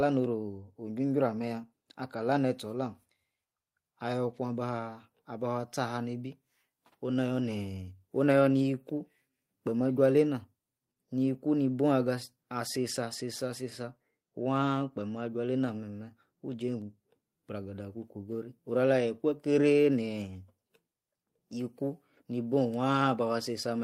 ali jra meya aka lah netie olam ayor ku ba wua asta-ka nebi ono-nayo ni yiku kpem aju alena yiku nebi aga se-sah ta se-sah waa kpem eju alena memer uja-mm gbadada ku kwo-ogii oro alahie krekreh neh yiku ni-ibuo waa aba wua asa-sah